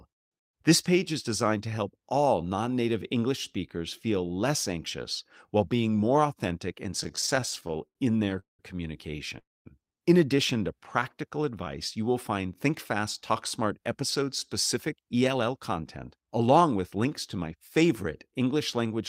This page is designed to help all non native English speakers feel less anxious while being more authentic and successful in their communication. In addition to practical advice, you will find Think Fast, Talk Smart episode specific ELL content along with links to my favorite English language